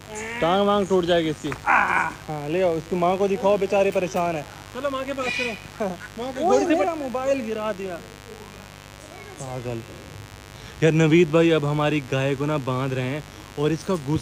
हाँ। टांग वांग टूट जाएगी इसकी हाँ ले आओ इसकी माँ को दिखाओ बेचारे परेशान है चलो माँ के पास चलो माँ को से बड़ा मोबाइल गिरा दिया पागल यार नवीद भाई अब हमारी गाय को ना बांध रहे हैं और इसका